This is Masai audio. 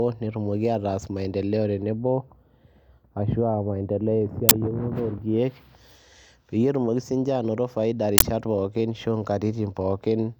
netumoki ataas maendeleo tenebo ashu aa maendeleo esiai eunoto orkeek peyie etumoki siinje anoto faida rishat pookin ashu nkatitin pookin